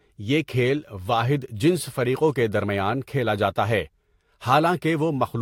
یہ کھیل واحد جنس فریقوں کے درمیان کھیلا جاتا ہے، حالانکہ وہ